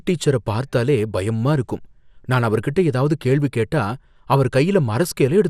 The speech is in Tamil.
டீச்சர பார்த்தாலே பயமா இருக்கும். நான் அவர்கிட்ட ஏதாவது கேள்வி கேட்டா அவர் கையில மர ஸ்கேலை